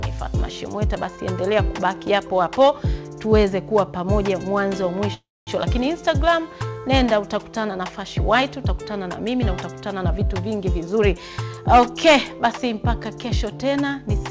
Fatma Shimweta. Basi endelea kubaki hapo hapo tuweze kuwa pamoja mwanzo wa mwisho. Lakini Instagram nenda, utakutana na Fashi White, utakutana na mimi na utakutana na vitu vingi vizuri. Okay, basi mpaka kesho tena